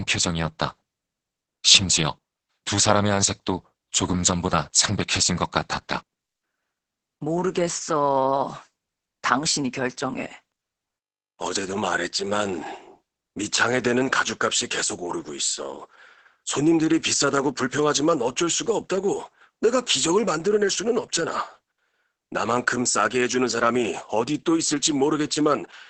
표정이었다. 심지어 두 사람의 안색도 조금 전보다 창백해진 것 같았다. 모르겠어. 당신이 결정해. 어제도 말했지만 밑창에 대는 가죽값이 계속 오르고 있어. 손님들이 비싸다고 불평하지만 어쩔 수가 없다고. 내가 기적을 만들어낼 수는 없잖아. 나만큼 싸게 해주는 사람이 어디 또 있을지 모르겠지만